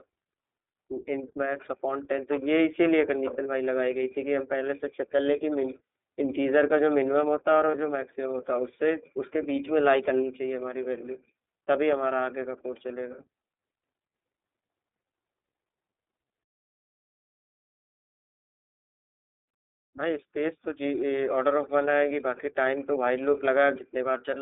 int max upon ten तो ये इसीलिए कंडीशन भाई लगाई गई थी कि हम पहले से चेक कर ले कि मिन इंटीजर का जो मिनिमम होता है और जो मैक्सिमम होता है उससे उसके बीच में लाई करनी चाहिए हमारी वैल्यू तभी हमारा आगे का कोड चलेगा भाई स्पेस तो जी ऑर्डर ऑफ वन आएगी बाकी टाइम तो भाई लूप लगा है, जितने बार चल